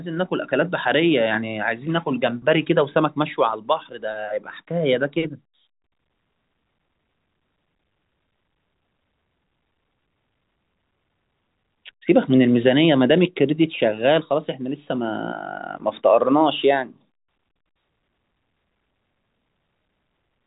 لازم ناكل أكلات بحرية يعني عايزين ناكل جمبري كده وسمك مشوي على البحر ده هيبقى حكاية ده كده سيبك من الميزانية ما دام الكريديت شغال خلاص احنا لسه ما ما افتقرناش يعني